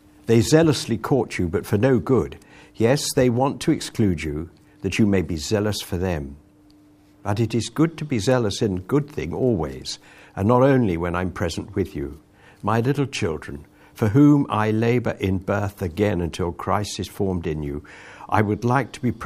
They zealously court you, but for no good. Yes, they want to exclude you, that you may be zealous for them. But it is good to be zealous in good thing always, and not only when I'm present with you. My little children, for whom I labour in birth again until Christ is formed in you, I would like to be